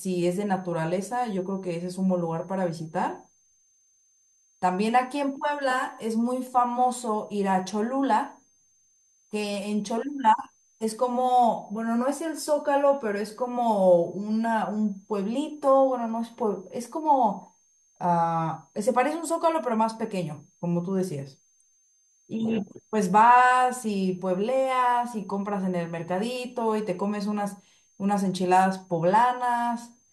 si es de naturaleza, yo creo que ese es un buen lugar para visitar. También aquí en Puebla es muy famoso ir a Cholula, que en Cholula es como, bueno, no es el Zócalo, pero es como una, un pueblito, bueno, no es pueblo, es como, ah, se parece a un Zócalo, pero más pequeño, como tú decías. Y pues vas y puebleas y compras en el mercadito y te comes unas, unas enchiladas poblanas